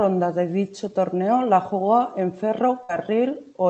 ronda de dicho torneo la jugó en Ferro Carril